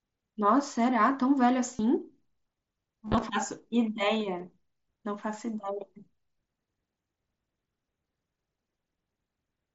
Nossa, será tão velho assim? Não faço ideia. Não faço